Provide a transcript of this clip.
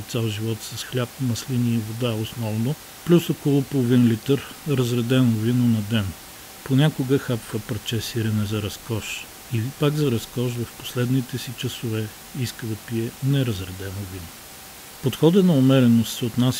цял живот с хляб, маслини и вода основно, плюс около половин литър разредено вино на ден. Понякога хапва парче сирене за разкош. И пак за разкош в последните си часове иска да пие неразредено вино. Подхода на умереност се отнася